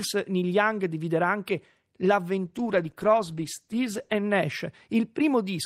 Neil Young dividerà anche L'avventura di Crosby, Stills e Nash, il primo disco